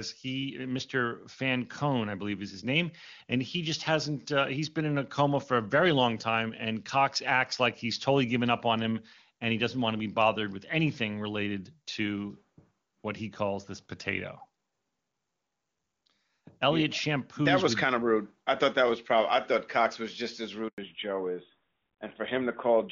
he, Mr. Fancone, I believe is his name, and he just hasn't, uh, he's been in a coma for a very long time. And Cox acts like he's totally given up on him and he doesn't want to be bothered with anything related to what he calls this potato. Elliot yeah, Shampoo. That was with- kind of rude. I thought that was probably, I thought Cox was just as rude as Joe is. And for him to call